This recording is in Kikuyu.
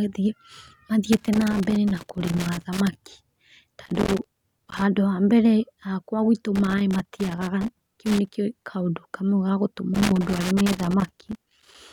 mathíĩte na mbere na kũrĩma thamaki tondũ handũ ha mbere hakwa gwitũ maĩ matiagaga kau nĩ kaũndũ kamwe gagũtuma mũndũ arĩme thamaki